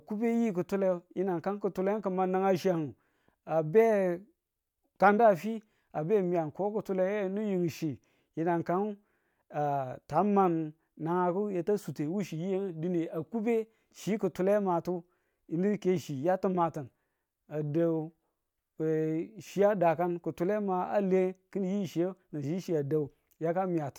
kube yi kutule yinang kan kutule ki ma nanang chiyan a be kanda a fi a be a miyan ko kutule nan yon chi yinang kan kan ma nanang ite swute yi chi dine a kuben chi kutule a ma to ng ke chi yaka mati̱n a dau we chi a dakang kutule a ma a le ki̱nin yi chiye ng chi a dau yaka miyatunu